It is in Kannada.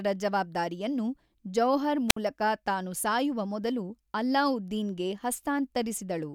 ಜವಾಬ್ದಾರಿಯನ್ನು ಜೌಹರ್ ಮೂಲಕ ತಾನು ಸಾಯುವ ಮೊದಲು ಅಲ್ಲಾವುದ್ದೀನ್ ಗೆ ಹಸ್ತಾಂತರಿಸಿದಳು.